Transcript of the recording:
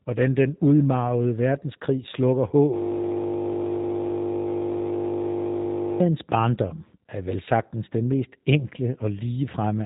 hvordan den udmarvede verdenskrig slukker håbet Ivans barndom er vel sagtens den mest enkle og ligefremme